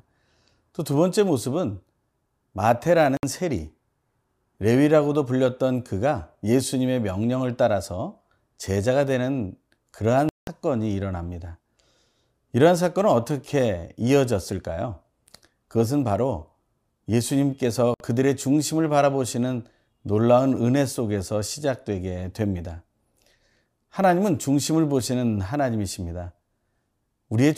또 두 번째 모습은 마태라는 세리, 레위라고도 불렸던 그가 예수님의 명령을 따라서 제자가 되는 그러한 사건이 일어납니다. 이러한 사건은 어떻게 이어졌을까요? 그것은 바로 예수님께서 그들의 중심을 바라보시는 놀라운 은혜 속에서 시작되게 됩니다. 하나님은 중심을 보시는 하나님이십니다. 우리의